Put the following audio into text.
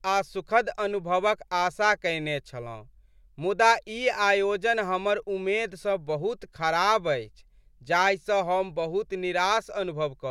आ सुखद अनुभवक आशा कयने छलहुँ, मुदा ई आयोजन हमर उमेद सँ बहुत खराब अछि, जाहिसँ हम बहुत निराश अनुभव क